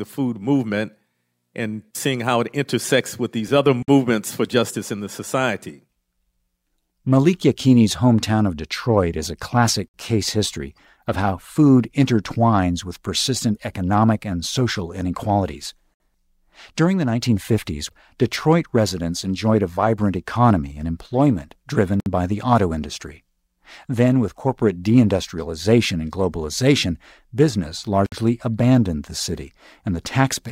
the food movement, and seeing how it intersects with these other movements for justice in the society. Malik Yakini's hometown of Detroit is a classic case history of how food intertwines with persistent economic and social inequalities. During the 1950s, Detroit residents enjoyed a vibrant economy and employment driven by the auto industry. Then, with corporate deindustrialization and globalization, business largely abandoned the city, and the tax